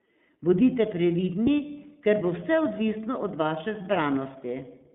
Bodite previdni, ker bo vse odvisno od vaše zbranosti.